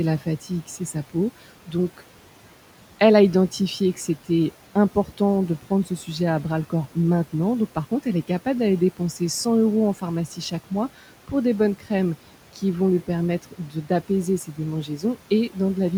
la fatigue, c'est sa peau, donc. Elle a identifié que c'était important de prendre ce sujet à bras le corps maintenant. Donc par contre, elle est capable d'aller dépenser 100 euros en pharmacie chaque mois pour des bonnes crèmes qui vont lui permettre d'apaiser ses démangeaisons et dans de la